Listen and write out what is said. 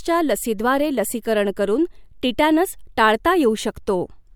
लसीद्वारे लसीकरण करून टिटॅनस टाळता येऊ शकतो.